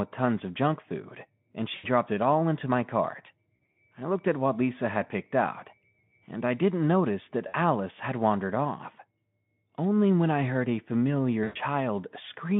with tons of junk food, and she dropped it all into my cart. I looked at what Lisa had picked out, and I didn't notice that Alice had wandered off. Only when I heard a familiar child screaming